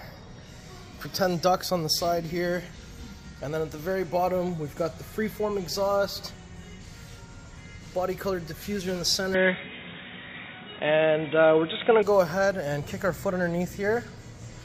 pretend ducks on the side here. And then at the very bottom, we've got the freeform exhaust body color diffuser in the center. And uh, we're just gonna go ahead and kick our foot underneath here.